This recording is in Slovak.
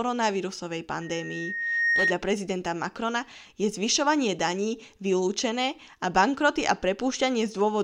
koronavírusovej pandémii podľa prezidenta Macrona je zvyšovanie daní vylúčené a bankroty a prepúšťanie z dôvodu